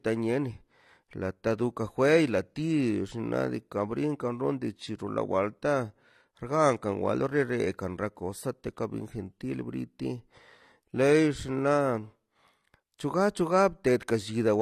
taniene lata duke juei latix xnadika brinkan donde te chirilowanta lza ukan lza xnaꞌ diikaꞌ loi lodika gurgunka kara beni en la lara bini ḻa toka xonne lof